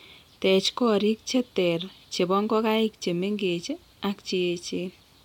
Teech koriik che ter chebo ngokaik che mengech ak che echen.